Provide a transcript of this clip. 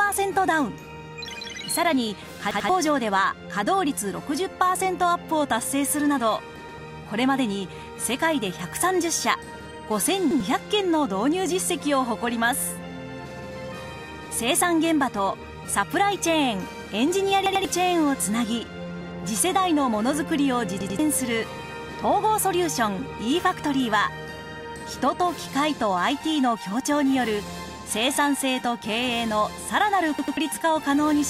ダウンさらにカニ工場では稼働率60%アップを達成するなどこれまでに世界で130社5200件の導入実績を誇ります生産現場とサプライチェーンエンジニアリングチェーンをつなぎ次世代のものづくりを実現する統合ソリューション eFactory は人と機械と IT の協調による生産性と経営のさらなる効率化を可能に